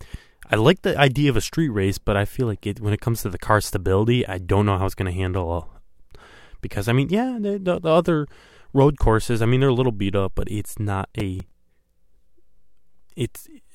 I like the idea of a street race, but I feel like it when it comes to the car stability, I don't know how it's going to handle. Uh, because I mean, yeah, the, the, the other road courses, I mean, they're a little beat up, but it's not a it's